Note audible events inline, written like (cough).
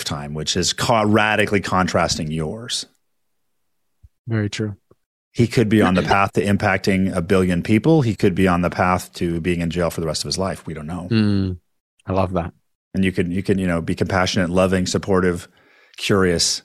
lifetime, which is ca- radically contrasting yours. Very true. He could be on the (clears throat) path to impacting a billion people. He could be on the path to being in jail for the rest of his life. We don't know. Mm, I love that. And you can you can you know be compassionate, loving, supportive, curious,